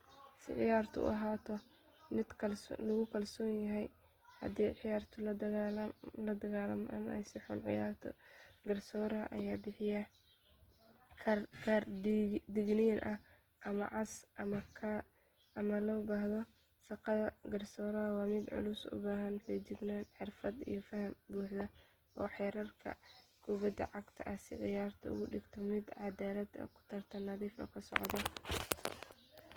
si ciyaartu u ahaato mid lagu kalsoon yahay haddii ciyaartoy la dagaalamo ama si xun u ciyaaro garsooraha ayaa bixiya kaar digniin ah ama cas marka loo baahdo shaqada garsooraha waa mid culus oo u baahan feejignaan xirfad iyo faham buuxa oo xeerarka kubadda cagta ah si uu ciyaarta uga dhigo mid cadaalad iyo tartan nadiif ah ku socota.